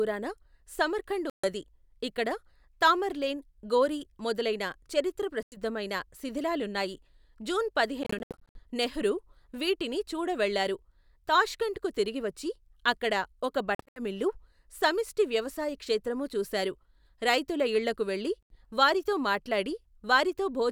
దూరాన, సమర్కండ్ ఉన్నది, ఇక్కడ, తామర్లేన్, గోరీ, మొదలైన, చరిత్రప్రసిద్దమైన, శిథిలాలున్నాయి, జూన్ పదిహేను న, నెహ్రూ, వీటిని చూడ వెళ్ళారు, తాష్కెంట్ కు తిరిగివచ్చి, అక్కడ, ఒక బట్టలమిల్లు, సమిష్టి వ్యవసాయ క్షేత్రము చూశారు, రైతుల ఇళ్ళకు వెళ్ళి, వారితో మాట్లాడి, వారితో